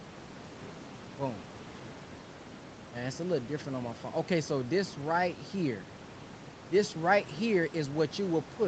Boom. Now it's a little different on my phone. Okay, so this right here, this right here is what you will put.